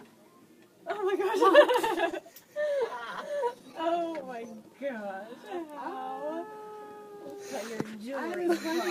Oh my gosh. oh my gosh. How? Ah. But your jewelry I was wondering,